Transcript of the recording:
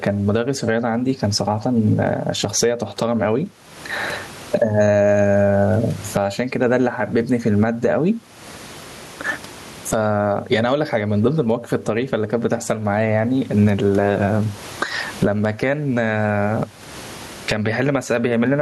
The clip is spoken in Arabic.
كان مدرس الرياضة عندي كان صراحة آه، شخصية تحترم أوي آه فعشان كده ده اللي حببني في المادة قوي ف يعني اقول لك حاجه من ضمن المواقف الطريفه اللي كانت بتحصل معايا يعني ان ال... لما كان آه، كان بيحل مسائل بيعمل لنا